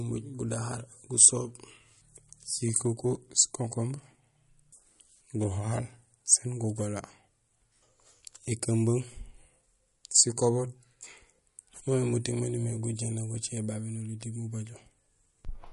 gudahar, gusoob, sikuku, sikonkombre; guhaal, sén gugola, ékumbung, sikoboot, mémééŋ manumiré gujééna gucé babé noli lét mubajo.